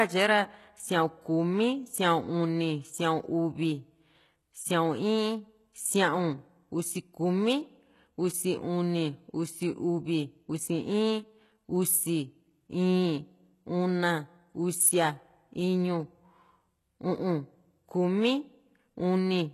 katyera sia´un kumi sia´un uni sia´un uvi sia´un in sia´un usi kumi usi uni usi uvi usi in usi íín una usia iñu u´un kumi uni